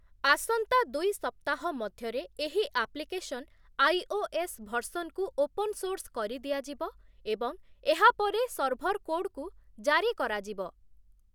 ଆସନ୍ତା ଦୁଇ ସପ୍ତାହ ମଧ୍ୟରେ ଏହି ଆପ୍ଲିକେସନ୍ ଆଇଓଏସ୍ ଭର୍ସନକୁ ଓପନ୍ ସୋର୍ସ୍ କରି ଦିଆଯିବ ଏବଂ ଏହାପରେ ସର୍ଭର୍ କୋଡ୍‌କୁ ଜାରି କରାଯିବ ।